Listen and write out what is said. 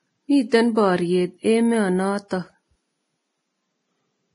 Mite poryet emo notok.